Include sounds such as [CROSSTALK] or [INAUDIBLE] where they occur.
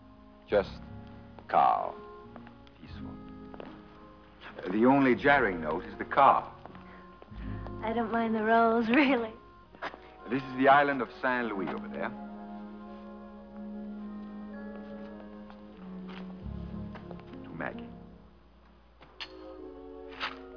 just calm, peaceful. The only jarring note is the car. I don't mind the rolls, [LAUGHS] really. This is the island of Saint Louis over there. To Maggie.